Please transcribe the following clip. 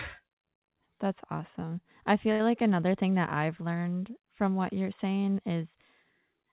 that's awesome i feel like another thing that i've learned from what you're saying is